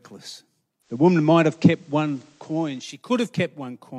reckless. The woman might have kept one coin. She could have kept one coin.